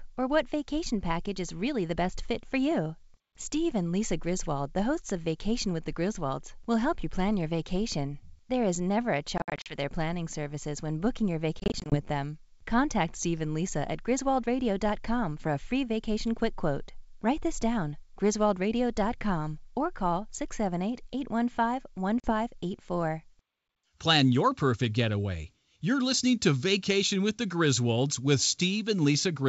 or what vacation package is really the best fit for you? Steve and Lisa Griswold, the hosts of Vacation with the Griswolds, will help you plan your vacation. There is never a charge for their planning services when booking your vacation with them. Contact Steve and Lisa at griswoldradio.com for a free vacation quick quote. Write this down griswoldradio.com or call 678 815 1584. Plan your perfect getaway. You're listening to Vacation with the Griswolds with Steve and Lisa